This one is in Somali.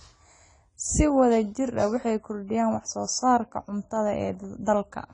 Si wada jir ah, waxay kordhiyaan wax soo saarka cuntada ee dalka.